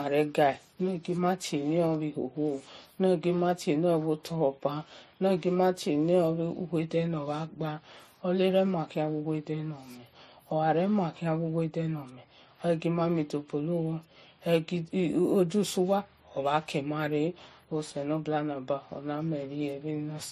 mare gui nor gi ma tie niole bhi hoho nor gima tie nor bho toi ba norgima tienor bhu wode nor bha gba olerema khian wu wode no ma esu ghu suwa omha ke mha re oselobua naba one mel bhi bhe ni nor si